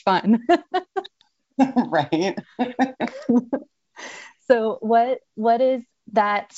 fun right. so what what is that